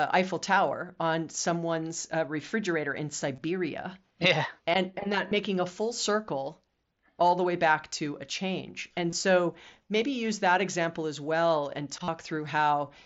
Eiffel Tower on someone's uh, refrigerator in Siberia. Yeah. And and that making a full circle all the way back to a change. And so maybe use that example as well and talk through how